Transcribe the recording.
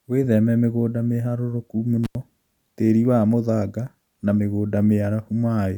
Wĩtheme mĩgũnda mĩharũrũku mũno, tĩri wa mũthanga, na mĩgũnda mĩarahu maĩĩ